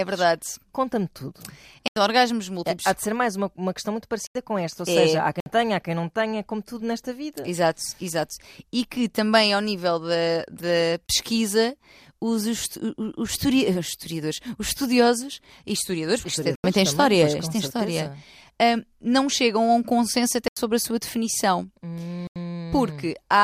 É verdade. Conta-me tudo. Então, orgasmos múltiplos. Há de ser mais uma, uma questão muito parecida com esta. Ou é... seja, há quem tenha, há quem não tenha, como tudo nesta vida. Exato, exato. E que também ao nível da, pesquisa os, estu os, historiadores, os estudiosos e historiadores, porque também tem história, tem história, um, não chegam a um consenso até sobre a sua definição. Hum. Porque hum,